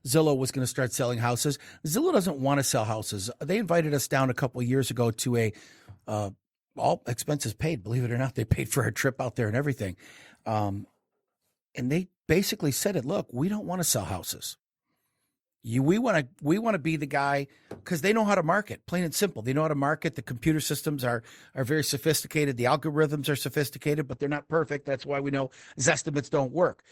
Zillow was going to start selling houses. Zillow doesn't want to sell houses. They invited us down a couple years ago to a uh, all expenses paid. Believe it or not, they paid for our trip out there and everything. Um, and they basically said it. Look, we don't want to sell houses. You, we want to, we want to be the guy because they know how to market, plain and simple. They know how to market. The computer systems are, are very sophisticated. The algorithms are sophisticated, but they're not perfect. That's why we know Zestimates don't work.